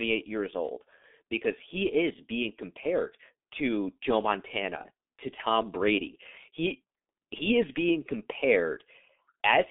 28 years old because he is being compared to Joe Montana, to Tom Brady. He he is being compared as